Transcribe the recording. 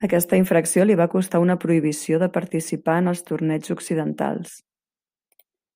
Aquesta infracció li va costar una prohibició de participar en els torneigs occidentals.